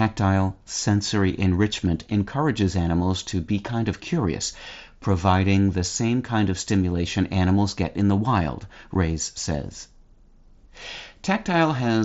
tactile sensory enrichment encourages animals to be kind of curious, providing the same kind of stimulation animals get in the wild, Rays says. Tactile has